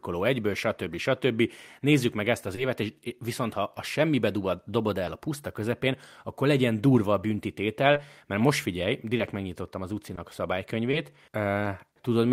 egyből, stb. stb. Nézzük meg ezt az évet, és viszont ha a semmibe dobod, el a puszta közepén, akkor legyen durva a büntitétel, mert most figyelj, direkt megnyitottam az ucinak a szabálykönyvét, tudod